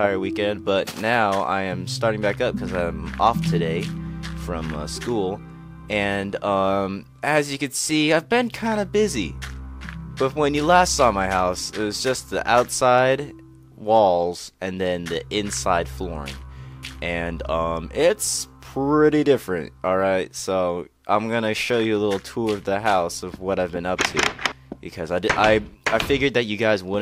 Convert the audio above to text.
entire weekend, but now I am starting back up because I'm off today from uh, school, and um, as you can see, I've been kind of busy. But when you last saw my house, it was just the outside walls and then the inside flooring. And um, it's pretty different, alright? So I'm gonna show you a little tour of the house of what I've been up to. Because I, did, I, I figured that you guys wouldn't